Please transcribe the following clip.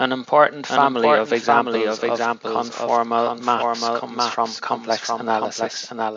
An important family of examples of conformal maps comes from complex